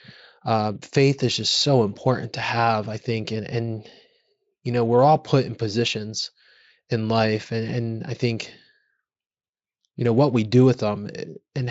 Uh, faith is just so important to have, I think, and and you know, we're all put in positions in life, and and I think, you know, what we do with them eh, and